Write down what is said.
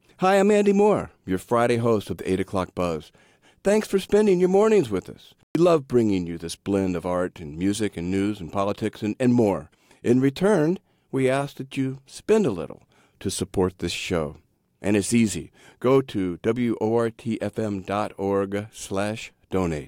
Hi, I'm Andy Moore, your Friday host of the 8 O'Clock Buzz. Thanks for spending your mornings with us. love bringing you this blend of art and music and news and politics and, and more. In return, we ask that you spend a little to support this show. And it's easy. Go to wortfm.org slash donate.